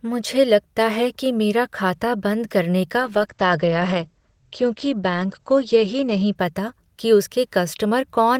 मुझे लगता है कि मेरा खाता बंद करने का वक्त आ गया है, क्योंकि बैंक को यही नहीं पता कि उसके कस्टमर कौन